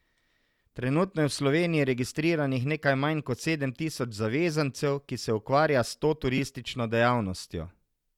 Trenutno je v Sloveniji registriranih nekaj manj kot sedem tisoč zavezancev, ki se ukvarja s to turistično dejavnostjo.